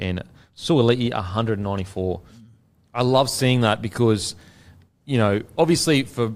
And Suaalii, 194. I love seeing that because – you know, obviously for